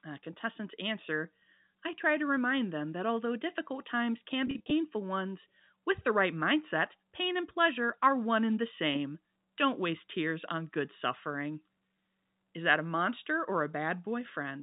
Uh, contestants answer I try to remind them that although difficult times can be painful ones, with the right mindset, pain and pleasure are one and the same. Don't waste tears on good suffering. Is that a monster or a bad boyfriend?